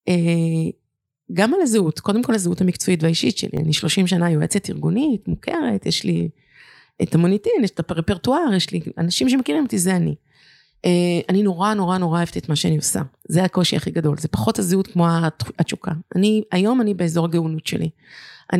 אה, גם על הזהות, קודם כל הזהות המקצועית והאישית שלי. אני 30 שנה יועצת ארגונית, מוכרת, יש לי את המוניטין, יש את הפרפרטואר, יש לי אנשים שמכירים אותי, זה אני. אה, אני נורא נורא נורא אהבת את מה שאני עושה. זה הקושי הכי גדול, זה פחות הזהות כמו התשוקה. אני, היום אני באזור הגאונות שלי. אני